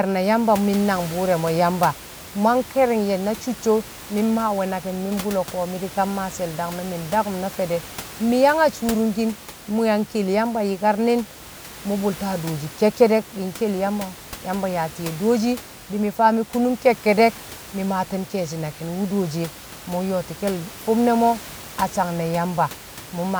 na yamba mi̱ nangbur re̱ mo yamba wman ke̱ri̱ng ye̱ na cicco mi̱ mmaawe̱ naki̱n mi̱ mbulo̱ ko̱ mi̱ di̱kan maa she̱l dangme̱ mi̱ dakum na fe̱de̱ mi̱ yang a curungkin mu̱ yang kel yamba yi̱karni̱n mu bulla dooshi ke̱kke̱de̱k di̱ nki̱l yamba, yamba yaati̱ ye̱ dooshi di̱ faa mi̱ kunum ke̱kke̱de̱k mi̱ maati̱n ke̱e̱shi̱ naki̱n wu dooshi e̱, mu yo̱o̱ti̱ke̱l fi̱m ne̱ mo̱ a sang ne̱ yamba mu